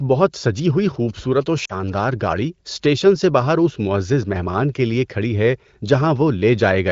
بہت سجی ہوئی خوبصورت و شاندار گاڑی اسٹیشن سے باہر اس معزز مہمان کے لیے کھڑی ہے جہاں وہ لے جائے